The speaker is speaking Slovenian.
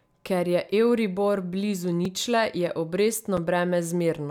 Ker je euribor blizu ničle, je obrestno breme zmerno.